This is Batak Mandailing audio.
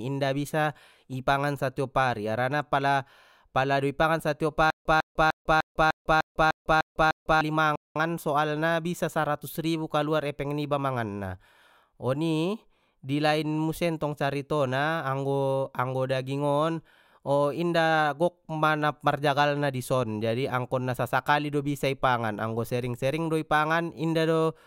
inda bisa ipangan satiop ari arana pala-pala do ipangan satiop ari mangan soalna bisa saratus ribu kaluar epeng niba mangan nai oni di laen muse ntong caritona anggo-anggo daging on, o inda gok marjagalna di son jadi angkon na sasakali do bisa ipangan anggo sering sering do di pangan inda